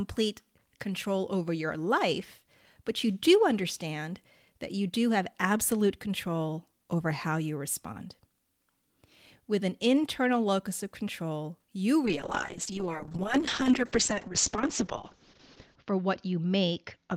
complete control over your life, but you do understand that you do have absolute control over how you respond. With an internal locus of control, you realize you are 100% responsible for what you make of